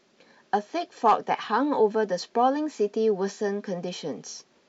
a thick fog that hung over the sprawling city worsen conditions